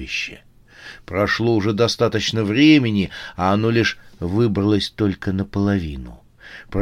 Прошло уже достаточно времени, а оно лишь выбралось только наполовину.